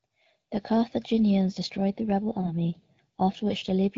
The Carthaginians destroyed the rebel army, after which the Libyan